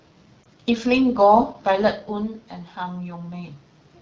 Evelyn Goh Violet Oon and Han Yong May